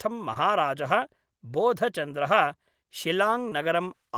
महाराजः बोधचन्द्रः शिलाङ्गनगरं